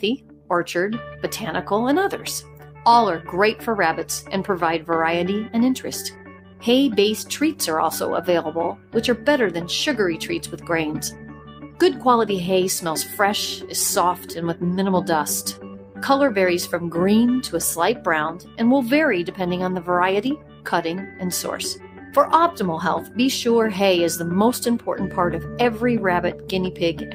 Orchard, Botanical, and others. All are great for rabbits and provide variety and interest. Hay based treats are also available, which are better than sugary treats with grains. Good quality hay smells fresh, is soft, and with minimal dust color varies from green to a slight brown and will vary depending on the variety, cutting, and source. For optimal health, be sure hay is the most important part of every rabbit, guinea pig,